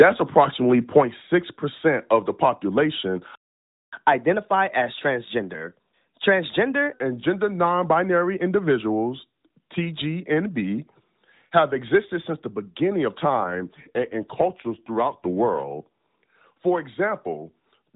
that's approximately 0.6% of the population, identify as transgender. Transgender and gender non binary individuals, TGNB, have existed since the beginning of time and in cultures throughout the world. For example,